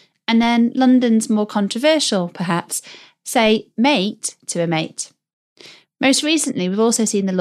And then London's more controversial, perhaps, say mate to a mate. Most recently, we've also seen the